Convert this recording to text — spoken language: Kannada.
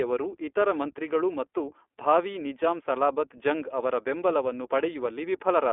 ಇತರ ಮಂತ್ರಿಗಳು ಮತ್ತು ಭಾವೀ ನಿಜಾಂ ಸಲಾಬತ್ ಜಂಗ್ ಅವರ ಬೆಂಬಲವನ್ನು ಪಡೆಯುವಲ್ಲಿ ವಿಫಲರಾದರು.